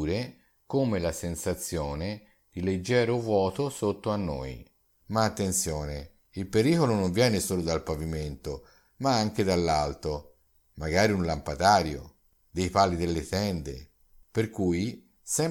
come la sensazione di leggero vuoto sotto a noi. Ma attenzione, il pericolo non viene solo dal pavimento, ma anche dall'alto, magari un lampadario, dei pali delle tende, per cui sempre